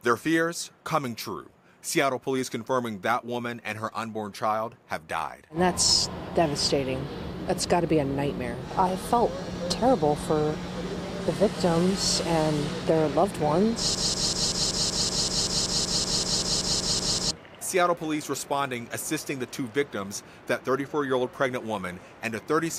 Their fears coming true. Seattle police confirming that woman and her unborn child have died. And that's devastating. That's got to be a nightmare. I felt terrible for the victims and their loved ones. Seattle police responding, assisting the two victims, that 34 year old pregnant woman and a 37